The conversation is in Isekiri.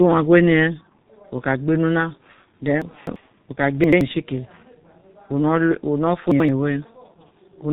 wan ge ni ren wo ka gbe ni una then wo ka gbe eyen tsi ke wo wino fe eyen we ren wo